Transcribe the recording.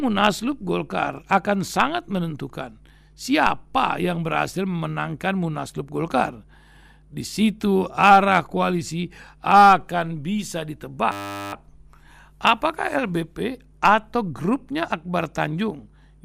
Munaslup Golkar akan sangat menentukan siapa yang berhasil memenangkan Munaslup Golkar. Di situ arah koalisi akan bisa ditebak. Apakah LBP atau grupnya Akbar Tanjung,